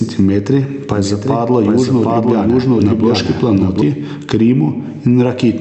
centimetri, pa je zapadlo južno od Ljubljane, na Bloški planoti, Krimu in Rakitni.